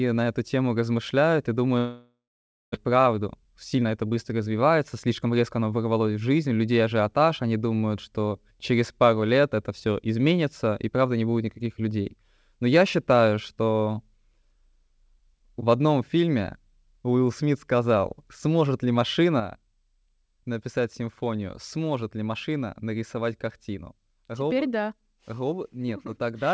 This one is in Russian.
на эту тему размышляют и думают, вправду, сильно это быстро развивается, слишком резко оно ворвалось в жизнь, людей ажиотаж, они думают, что через пару лет это все изменится, и правда не будет никаких людей. Но я считаю, что в одном фильме Уилл Смит сказал, сможет ли машина написать симфонию, сможет ли машина нарисовать картину? Роб... Теперь да. Роб... Нет, ну тогда робот